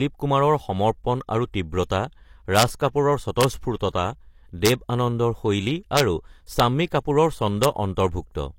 দিলীপ কুমাৰৰ সমৰ্পণ আৰু তীব্ৰতা, ৰাজ কাপুৰৰ স্বতঃস্ফূৰ্ততা, দেৱ আনন্দৰ শৈলী আৰু শম্মী কাপুৰৰ ছন্দ অন্তৰ্ভুক্ত।"